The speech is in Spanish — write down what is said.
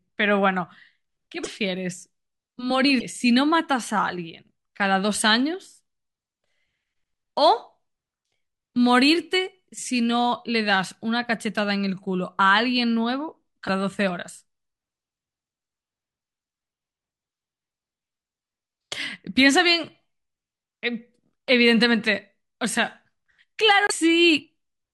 pero bueno, ¿qué prefieres? ¿Morirte si no matas a alguien cada dos años? O morirte si no le das una cachetada en el culo a alguien nuevo cada 12 horas. Piensa bien, eh, evidentemente. O sea, claro sí.